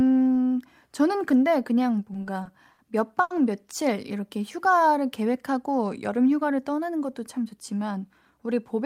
음, 저는 근데 그냥 뭔가 몇 박 며칠 이렇게 휴가를 계획하고 여름 휴가를 떠나는 것도 참 좋지만, 우리